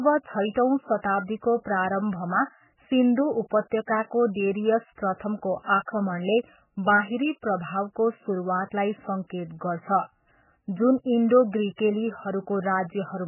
छैटौँ शताब्दीको प्रारम्भमा सिन्धु उपत्यकाको डेरियस प्रथमको आक्रमणले बाहिरी प्रभावको सुरुवातलाई सङ्केत गर्छ जुन इन्डो ग्रिकेलीहरूको राज्यहरूमा